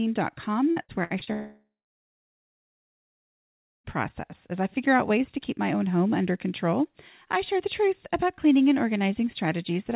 That's where I share process. As I figure out ways to keep my own home under control, I share the truth about cleaning and organizing strategies that